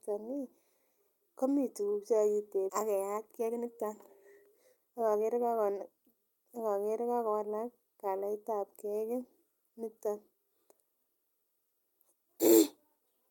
ih komii tuguk chekokitebsi ak keyat kekit niton ak okere kokowalak calait ab kekeit niton